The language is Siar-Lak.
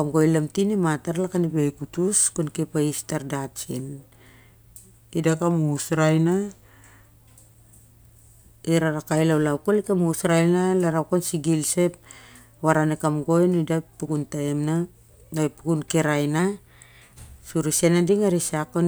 Kamgoi lamtin i mat tar lakau ep iaikutus kou kep aistar dat seu, i da kam usrai na i rarakai lalailau kol ida kam usrai na lar a ok sa kon sigil sa ep waran ep kamgoi on i da ep pukuu taem a ep pukuu kirai na suri seu a ding a risak on